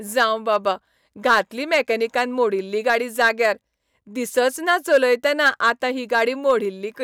जावं बाबा, घातली मेकॅनिकान मोडिल्ली गाडी जाग्यार, दिसचना चलयतना आतां ही गाडी मोडिल्ली